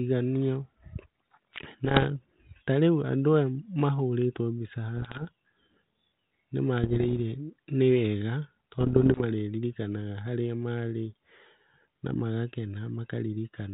kũiganio, na tarĩu andũ aya mahũrĩtwo mbica haha nĩmagĩrĩire nĩ wega tondũ nĩmarĩririkanaga harĩa marĩ na magakena makaririkana